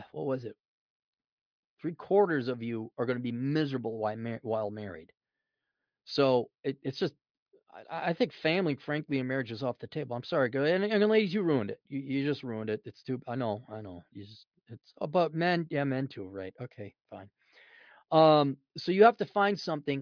what was it three quarters of you are going to be miserable while, mar- while married so it, it's just I, I, think family frankly and marriage is off the table i'm sorry go and, and ladies you ruined it you, you just ruined it it's too i know i know you just it's about oh, men. Yeah, men too. Right. Okay. Fine. Um, so you have to find something